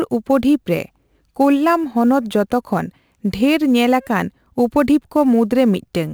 ᱩᱯᱰᱷᱤᱯᱨᱮ ᱠᱳᱞᱞᱟᱢ ᱦᱚᱱᱚᱛ ᱡᱚᱛᱚᱠᱷᱚᱱ ᱰᱷᱮᱨ ᱧᱮᱞ ᱟᱠᱟᱱ ᱩᱯᱰᱤᱯ ᱠᱚ ᱢᱩᱫᱽᱨᱮ ᱢᱤᱫᱴᱟᱝ᱾